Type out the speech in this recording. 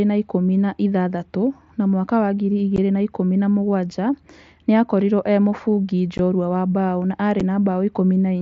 na ikũmi na ithathatũ na mwaka wa ngiri igĩri na ikũmi na mugwaja ni akoriro e mũbũngi njorua wa mbao na arĩ na mbao ikũmi na